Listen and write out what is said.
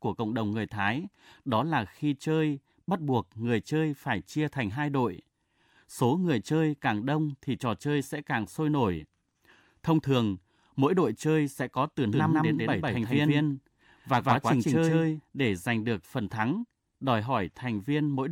của cộng đồng người Thái, đó là khi chơi, bắt buộc người chơi phải chia thành hai đội. Số người chơi càng đông thì trò chơi sẽ càng sôi nổi. Thông thường, mỗi đội chơi sẽ có từ 5 đến 7 thành viên. Và quá trình chơi, để giành được phần thắng, đòi hỏi thành viên mỗi